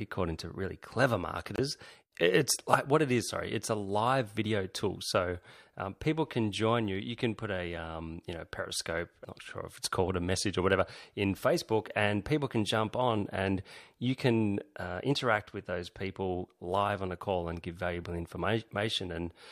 according to really clever marketers, it's like what it is. Sorry, it's a live video tool, so um, people can join you. You can put a um, you know Periscope, not sure if it's called a message or whatever, in Facebook, and people can jump on and you can uh, interact with those people live on a call and give valuable information. And